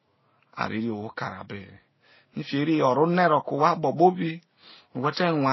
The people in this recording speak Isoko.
a ro rri ohwo kare abe fikiere o rro ohre roke ohwo akpo kpobi no whe te rue